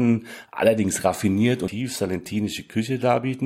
allerdings raffiniert und innovativ salentinische Küche darbieten.